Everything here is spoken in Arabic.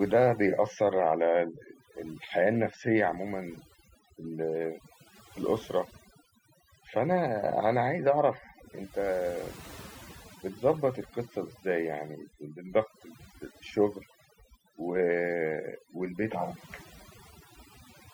وده بيأثر على ال- ال- الحياة النفسية عموما في ال- في الأسرة فأنا أنا عايز أعرف أنت بتظبط القصة إزاي يعني بين ضغط ال- الشغل و... والبيت عندك